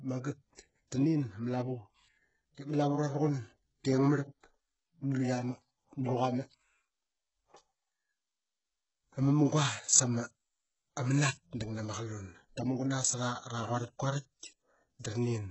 Maqat tanin, ama lavu de ma lavu raraqu na luya, liqa tengmarlak ma munqa sama anat ngan na ma qalun sa ra quarik, quarik dara nin.